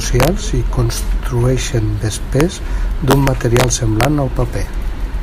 socials i construeixen vespers d'un material semblant al paper.